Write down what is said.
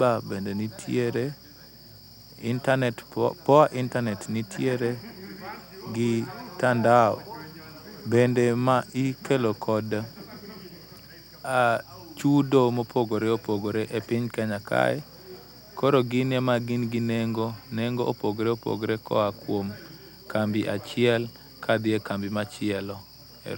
bende nitiere, internate poa internate nitiere gi tandao bende ma ikelo kod chudo ma opogore opogore e piny Kenya kae, koro gin ema gin gi nengo. Nengo pogore opogore koa e kambi achiel kadhi e kambi machielo.